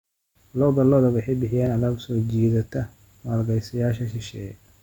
Lo'da lo'da waxay bixiyaan alaab soo jiidata maalgashadayaasha shisheeye.